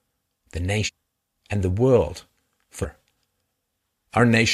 the nation, and the world for better, our nation